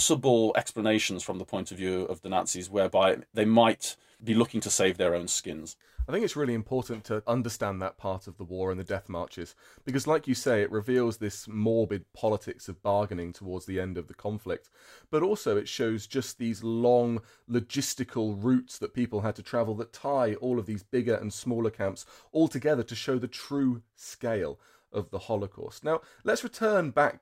possible explanations from the point of view of the Nazis whereby they might be looking to save their own skins. I think it's really important to understand that part of the war and the death marches, because, like you say, it reveals this morbid politics of bargaining towards the end of the conflict, but also it shows just these long logistical routes that people had to travel that tie all of these bigger and smaller camps all together to show the true scale of the Holocaust. Now, let's return back